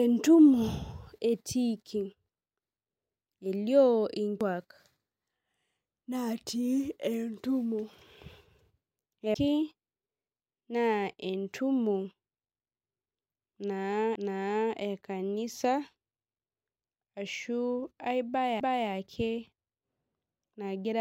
entumo etiiki elio nkituak natii entumo ebaki naa entumo na ekanisa ashu aibae ake nagiraj